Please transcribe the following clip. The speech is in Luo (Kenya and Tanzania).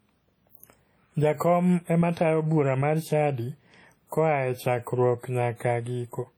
Jakom ema tayo bura mar chadi koa e chakruok nyaka giko